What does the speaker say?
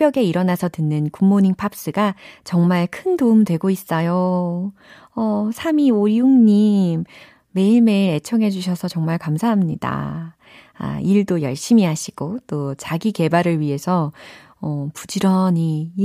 새벽에 일어나서 듣는 굿모닝 팝스가 정말 큰 도움 되고 있어요. 어, 3256님. 매일매일 애청해주셔서 정말 감사합니다. 아, 일도 열심히 하시고, 또 자기 개발을 위해서, 어, 부지런히